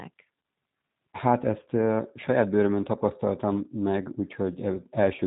Hát ezt saját bőrömön tapasztaltam meg, úgyhogy e, első